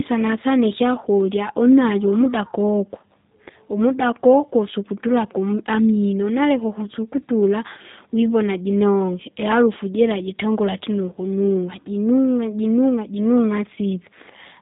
sanasana ikyakurya unali umuda kokwa. Umuda kokusu kutula kum- amino nalika ukusukutura, wivona jinonge, iarufu jira jitengura ati nukunung'a, jinung'a jinung'a ansipe.